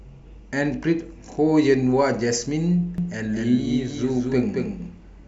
N Pritt Ho Yen Wah Jesmine and Lee Tzu Pheng